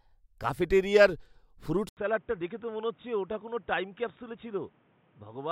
ক্যাফেটেরিয়ার fruit স্যালাডটা দেখে তো মনে হচ্ছে ওটা কোনও টাইম ক্যাপসুলে ছিল। ভগবান